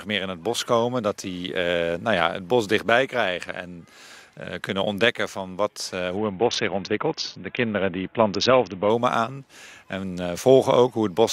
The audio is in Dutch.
meer in het bos komen, dat die nou ja, het bos dichtbij krijgen en kunnen ontdekken van wat, hoe een bos zich ontwikkelt. De kinderen die planten zelf de bomen aan en volgen ook hoe het bos